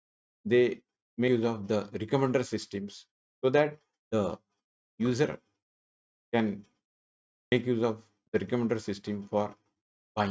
They make use of the recommender systems so that the user can make use of the recommender system for buying.